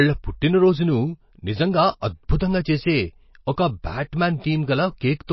పుట్టినరోజును నిజంగా అద్భుతంగా చేసే ఒక బ్యాట్మ్యాన్ థీమ్ గల కేక్తో!